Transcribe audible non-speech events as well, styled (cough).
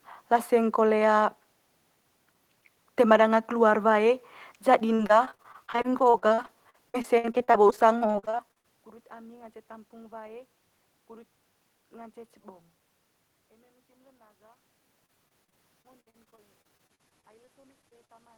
laseng kole (hesitation) toe ma danga keluar wae. Jadi'n gah haer nggo gah mesen keta bo usang ho'o gah kudut ami nganceng tampung wae kudut ngance cebong. Eme musim lena gah ngonde'n kole, ai leso mese eta